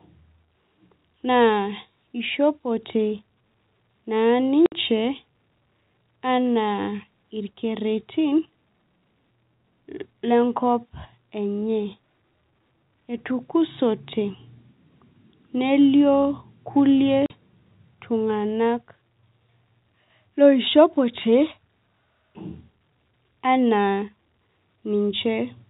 Naa ishopote naa ninche, anaa irkerretin, lenkop enye. Etukusote nelio kulie tung'anak loishopote, anaa ninche.